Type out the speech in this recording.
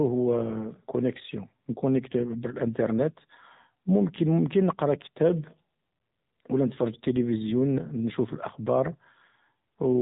هو لكونيكسيون نكونيكتي بالأنترنتت ممكن ممكن نقرا كتاب ولا نتفرج تلفزيون نشوف الأخبار